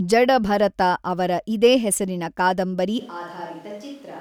ಜಡಭರತ ಅವರ ಇದೇ ಹೆಸರಿನ ಕಾದಂಬರಿ ಆಧಾರಿತ ಚಿತ್ರ.